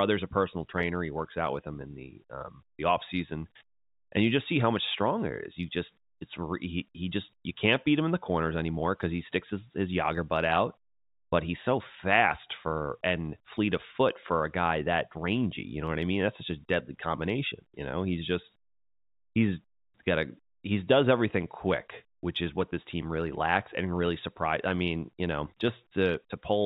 brother's a personal trainer; he works out with him in the um, the off season, and you just see how much stronger it is. You just it's re- he, he just you can't beat him in the corners anymore because he sticks his, his Jagr butt out. But he's so fast for and fleet of foot for a guy that rangy. You know what I mean? That's such a deadly combination. You know, he's just he's got a he's does everything quick which is what this team really lacks and really surprised. I mean, you know, just to to pull